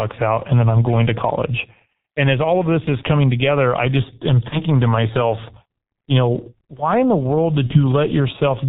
trucks out. And then I'm going to college. And as all of this is coming together, I just am thinking to myself, you know, why in the world did you let yourself